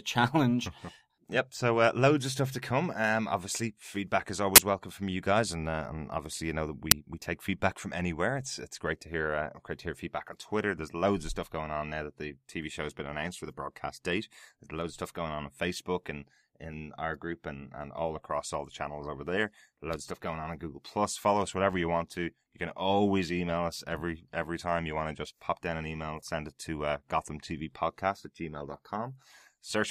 challenge Yep. So uh, loads of stuff to come. Um, obviously, feedback is always welcome from you guys, and, uh, and obviously, you know that we, we take feedback from anywhere. It's it's great to hear uh, great to hear feedback on Twitter. There's loads of stuff going on now that the TV show has been announced for the broadcast date. There's loads of stuff going on on Facebook and in our group and, and all across all the channels over there. Loads of stuff going on on Google Plus. Follow us whatever you want to. You can always email us every every time you want to just pop down an email and send it to uh, Podcast at gmail.com. Search